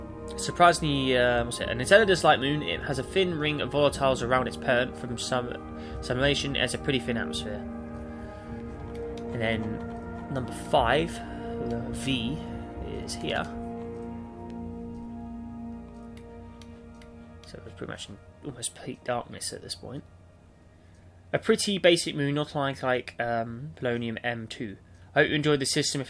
Surprisingly, uh, what's it? an enceladus moon, it has a thin ring of volatiles around its parent from some simulation as a pretty thin atmosphere. And then number five, V, is here. So it was pretty much in almost peak darkness at this point. A pretty basic moon, not like like um, Polonium M2. I hope you enjoyed the system. If